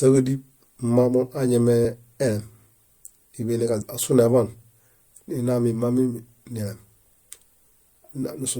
nísaġadi mamo añamee elem níḃeniġaźib. Asune aḃaan, nina mima mími nilem, naanisuneḃaan,